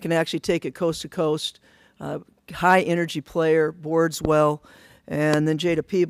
can actually take it coast to coast, uh, high energy player, boards well. And then Jada Peebles